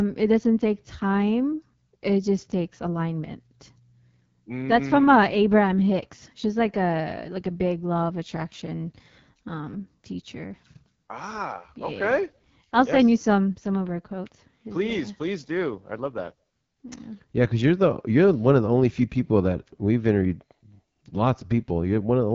it doesn't take time. It just takes alignment. That's from uh, Abraham Hicks. She's like a like a big law of attraction um, teacher. Ah, yeah. okay. I'll yes. send you some some of her quotes. Please, yeah. Uh, please do. I'd love that. Yeah, because yeah, you're the you're one of the only few people that we've interviewed. Lots of people. You're one of the